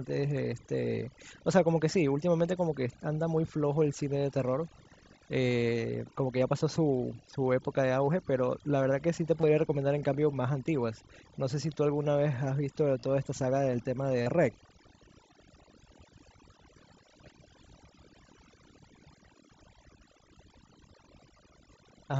bastantes, eh, este, o sea, como que sí, últimamente como que est- anda muy flojo el cine de terror, eh, como que ya pasó su, su época de auge, pero la verdad que sí te podría recomendar en cambio más antiguas. No sé si tú alguna vez has visto toda esta saga del tema de REC.